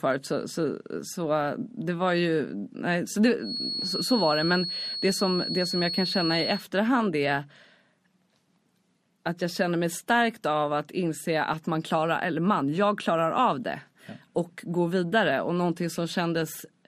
förut så, så, så det var ju, nej, så, det, så, så, var det. Men det som, det som jag kan känna i efterhand är att jag känner mig stärkt av att inse att man klarar, eller man, jag klarar av det. Och gå vidare och någonting som kändes